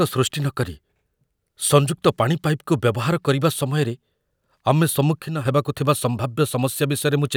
ସୃଷ୍ଟି ନକରି, ସଂଯୁକ୍ତ ପାଣି ପାଇପ୍‌କୁ ବ୍ୟବହାର କରିବା ସମୟରେ ଆମେ ସମ୍ମୁଖୀନ ହେବାକୁ ଥିବା ସମ୍ଭାବ୍ୟ ସମସ୍ୟା ବିଷୟରେ ମୁଁ